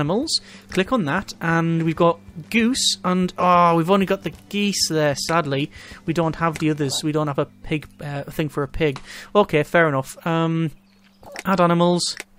animals, click on that, and we've got goose, and oh, we've only got the geese there, sadly. We don't have the others. We don't have a pig uh, thing for a pig. Okay, fair enough. Um, add animals